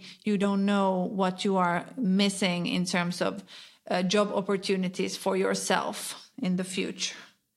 you don't know what you are missing in terms of uh, job opportunities for yourself in the future.